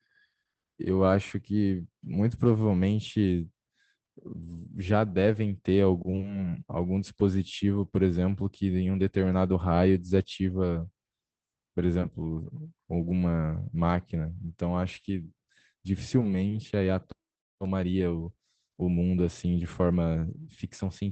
eu acho que muito provavelmente já devem ter algum, algum dispositivo, por exemplo, que em um determinado raio desativa, por exemplo, alguma máquina. Então, acho que dificilmente a IA tomaria o, o mundo assim de forma ficção